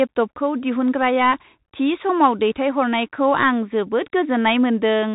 लेपटपखौ दिहुनग्राया थि समाव दैथायहरनायखौ आं जोबोद गोजोन्नाय मोन्दों।